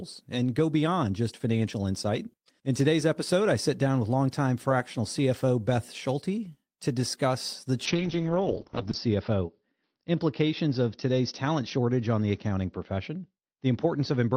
and go beyond just financial insight. In today's episode, I sit down with longtime fractional CFO Beth Schulte to discuss the changing role of the CFO, implications of today's talent shortage on the accounting profession, the importance of